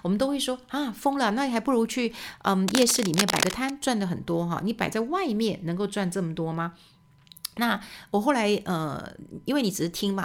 我们都会说啊疯了，那还不如去嗯夜市里面摆个摊，赚的很多哈。你摆在外面能够赚这么多吗？那我后来呃，因为你只是听嘛，